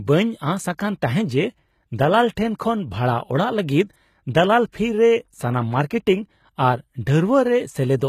ᱵᱟᱹᱧ ᱟᱸᱥ ᱟᱠᱟᱱ ᱛᱟᱦᱮᱸᱜ ᱡᱮ ᱫᱟᱞᱟᱞ ᱴᱷᱮᱱ ᱠᱷᱚᱱ ᱵᱷᱟᱲᱟ ᱚᱲᱟᱜ ᱞᱟᱹᱜᱤᱫ ᱫᱟᱞᱟᱞ ᱯᱷᱤ ᱨᱮ ᱥᱟᱱᱟᱢ ᱢᱟᱨᱠᱮᱴᱤᱝ ᱟᱨ ᱰᱷᱟᱹᱨᱣᱟᱹᱜ ᱨᱮ ᱥᱮᱞᱮᱫᱚᱜᱼᱟ